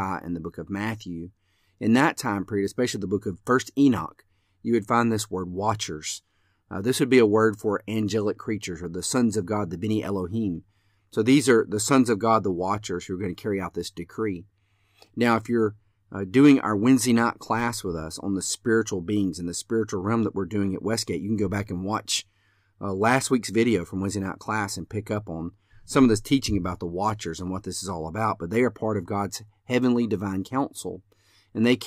and the book of Matthew. In that time period, especially the book of First Enoch, you would find this word watchers. Uh, this would be a word for angelic creatures or the sons of God, the Bini Elohim. So these are the sons of God, the watchers, who are going to carry out this decree. Now, if you're uh, doing our Wednesday night class with us on the spiritual beings and the spiritual realm that we're doing at Westgate, you can go back and watch uh, last week's video from Wednesday night class and pick up on some of this teaching about the watchers and what this is all about. But they are part of God's heavenly divine council and they